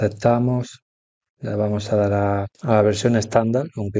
aceptamos, le vamos a dar a, a la versión estándar, aunque